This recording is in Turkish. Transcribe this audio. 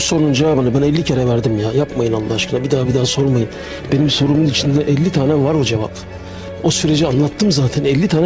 sorunun cevabını ben 50 kere verdim ya. Yapmayın Allah aşkına. Bir daha bir daha sormayın. Benim sorumun içinde 50 tane var o cevap. O süreci anlattım zaten. 50 tane